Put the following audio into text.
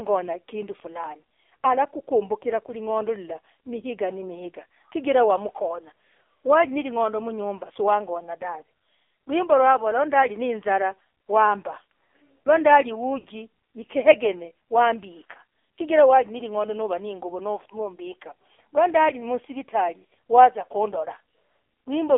yangonyah kinduu fulaani alakumbukirah kuling'ondoo hilah miigaa na miigaa chigirah wamkonyah walinaling'ondoo mnyumbah suwang'onyah ndav nimbouvolah nav naizilah wambah no ndali uji kiegeny wambiikaah chigirah walinaling'ondoo walininguo no mbiikaah no ndali mo svitalii wazaah kundolah lwimboo